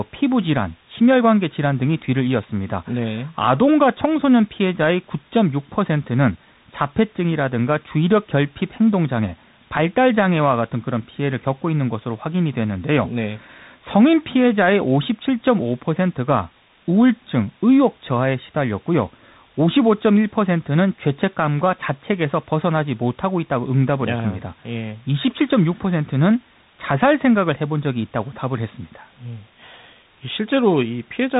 피부 질환, 심혈관계 질환 등이 뒤를 이었습니다. 네. 아동과 청소년 피해자의 9.6%는 자폐증이라든가 주의력 결핍 행동 장애, 발달 장애와 같은 그런 피해를 겪고 있는 것으로 확인이 되는데요. 네. 성인 피해자의 57.5%가 우울증, 의욕 저하에 시달렸고요. 55.1%는 죄책감과 자책에서 벗어나지 못하고 있다고 응답을 야, 했습니다. 예. 27.6%는 자살 생각을 해본 적이 있다고 답을 했습니다. 예. 실제로 이 피해자들